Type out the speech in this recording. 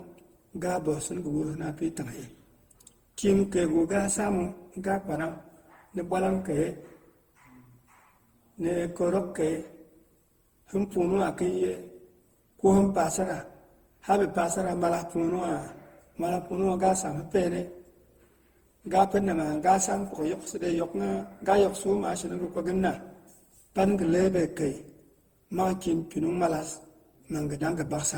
ga bohsin gɨ wursina pɨ taan; ghyei. Kɨim keigu gaa samu ga kwanang ni bwallang keiye? Hin pungnungha kɨn yɨiye? Ko hin pasara? Habi pasarawu, mala pungnungha? Mala pungnunghawu ga saamha pene? Gapin nama ga sam ko gɨ yoksa de yoph nghe? Ga yoksawu maa shenong ko gɨnna? Pan gɨ leibei kei mang kɨim pinung malas, man gɨ dang gɨ baksa.